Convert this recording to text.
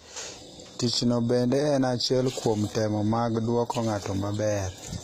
Tichno bende en achiel kuom temo mag dwoko ng’ato maber.